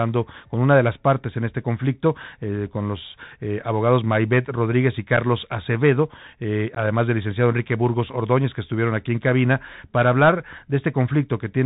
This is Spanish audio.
hablando con una de las partes en este conflicto, eh, con los eh, abogados Maibet Rodríguez y Carlos Acevedo, eh, además del licenciado Enrique Burgos Ordóñez, que estuvieron aquí en cabina, para hablar de este conflicto que tiene